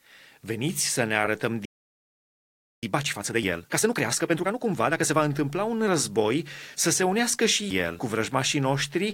Veniți să ne arătăm dibaci față de el, ca să nu crească, pentru ca nu cumva, dacă se va întâmpla un război, să se unească și el cu vrăjmașii noștri,